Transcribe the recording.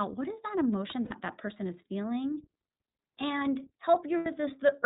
what is that emotion that that person is feeling, and help you resist the